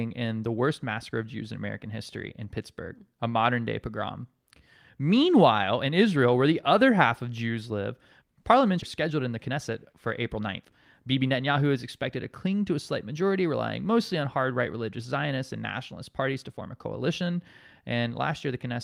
in the worst massacre of Jews in American history in Pittsburgh, a modern day pogrom. Meanwhile, in Israel, where the other half of Jews live, Parliamentary scheduled in the Knesset for April 9th. Bibi Netanyahu is expected to cling to a slight majority, relying mostly on hard right religious Zionists and nationalist parties to form a coalition. And last year, the Knesset